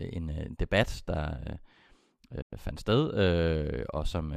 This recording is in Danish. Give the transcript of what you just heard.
en, uh, debat, der... uh, fandt sted, uh, og som uh,